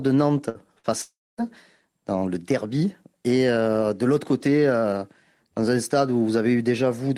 de Nantes face dans le derby, et euh, de l'autre côté, euh, dans un stade où vous avez eu déjà, vous, de